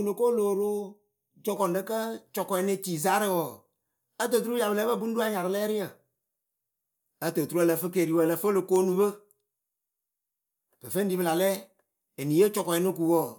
wɨloko wɨ lóo ro jɔkɔŋɖǝ kǝ cɔkɔyǝ ne tii zaarǝ wɔɔ, ǝtǝ oturu ya pɨ lǝ́ǝ pǝ pɨŋ ɖu anyarɨ lɛɛrɩyǝ. ǝtǝ oturu ǝlǝ fǝ keeriwǝ ǝ lǝ fɨ o lo koonu pɨ. Pɨ feŋ ɖi pɨ la lɛ eniye cɔkɔɛ no ku wɔɔ